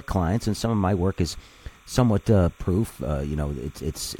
clients, and some of my work is somewhat uh, proof. Uh, you know, it's it's